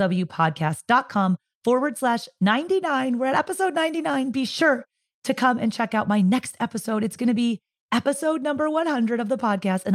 blwpodcast.com forward slash 99. We're at episode 99. Be sure to come and check out my next episode. It's going to be episode number 100 of the podcast, and